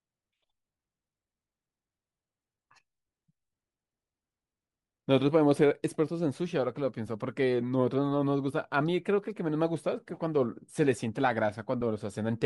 Nosotros podemos ser expertos en sushi, ahora que lo pienso, porque nosotros no nos gusta. A mí creo que el que menos me ha gustado es que cuando se le siente la grasa, cuando los hacen en